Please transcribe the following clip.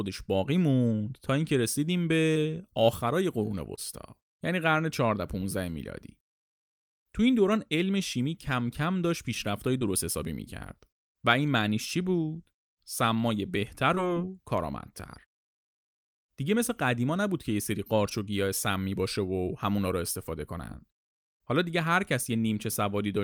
خودش باقی موند تا اینکه رسیدیم به آخرای قرون وسطا یعنی قرن 14 15 میلادی تو این دوران علم شیمی کم کم داشت پیشرفتای درست حسابی میکرد و این معنیش چی بود سمای بهتر و کارآمدتر دیگه مثل قدیما نبود که یه سری قارچ و گیاه سمی باشه و همونا رو استفاده کنن حالا دیگه هر کس یه نیمچه سوادی داشت